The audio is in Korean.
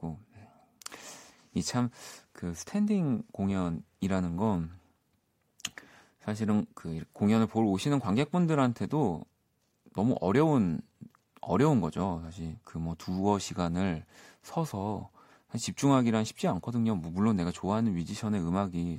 라고. 이 참 그 스탠딩 공연이라는 건 사실은 그 공연을 보러 오시는 관객분들한테도 너무 어려운 어려운 거죠. 사실 그 뭐 두어 시간을 서서 집중하기란 쉽지 않거든요. 뭐 물론 내가 좋아하는 뮤지션의 음악이